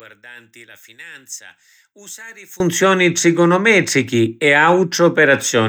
riguardanti la finanza, usari funzioni trigonometrichi e autri operazioni